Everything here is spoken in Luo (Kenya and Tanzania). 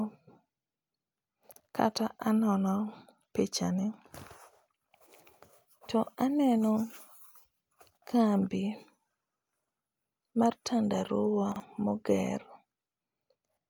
kata anono picha ni to aneno kambi mar tandarua moger